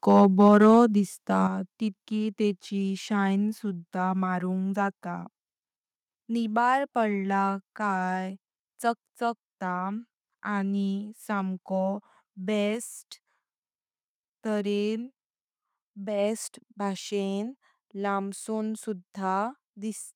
बरो दिसता तितकी तेची शाइन सुधा मरुंग जाता। निबार पडला काए चकचकता अनि समको बेस्ट हेऱया भाषेण लांमसुन सुधा दिसता।